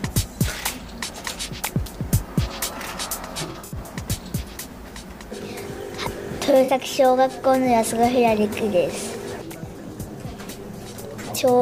豊崎小学校の安ヶ平陸です超